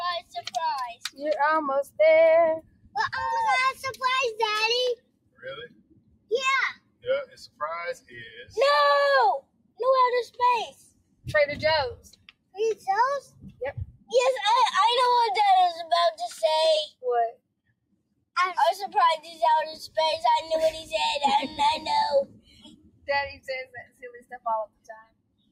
surprise, surprise. You're almost there. We're almost at a surprise, Daddy. Really? Yeah. Yeah, and surprise is. No! No outer space! Trader Joe's. Trader Joe's? Yep. Yes, I, I know what Dad was about to say. What? I'm, I'm surprised he's out of space. I knew what he said. I, I know. Daddy says that silly stuff all the time.